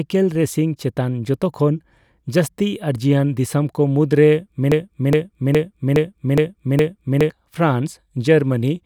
cycle ᱨᱮᱥᱤᱝᱼᱪᱮᱛᱟᱱ ᱡᱚᱛᱚ ᱠᱷᱚᱱ ᱡᱟᱥᱛᱤ ᱟᱹᱨᱡᱤᱭᱟᱱ ᱫᱤᱥᱚᱢᱠᱚ ᱢᱩᱫᱽᱨᱮ ᱢᱮᱱᱟᱜ ᱯᱷᱨᱟᱱᱥ, ᱡᱟᱨᱢᱟᱱᱤ,